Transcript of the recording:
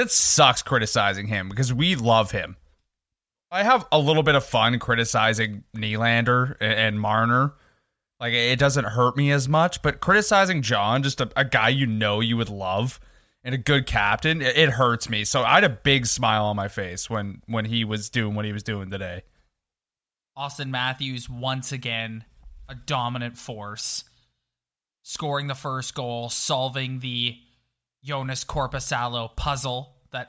it sucks criticizing him because we love him. I have a little bit of fun criticizing Nylander and Marner. Like it doesn't hurt me as much, but criticizing John, just a, a guy you know you would love, and a good captain, it, hurts me. So I had a big smile on my face when when he was doing what he was doing today. Auston Matthews once again a dominant force, scoring the first goal, solving the Joonas Korpisalo puzzle that